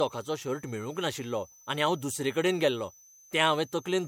जोखाचो shirt मेळूंक नाशिल्लो आनी हांव दुसरेकडेन गेल्लों, तें हांवें तकलेंत